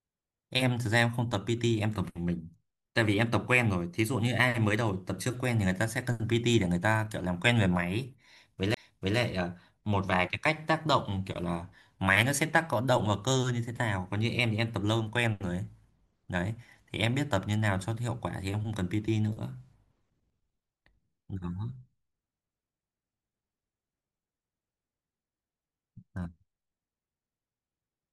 Em thực ra em không tập PT, em tập một mình. Tại vì em tập quen rồi. Thí dụ như ai mới đầu tập chưa quen thì người ta sẽ cần PT để người ta kiểu làm quen về máy. Với lại à, một vài cái cách tác động kiểu là máy nó sẽ tác có động vào cơ như thế nào. Còn như em thì em tập lâu em quen rồi. ấy. Đấy. Thì em biết tập như nào cho hiệu quả thì em không cần PT nữa. Đó. À.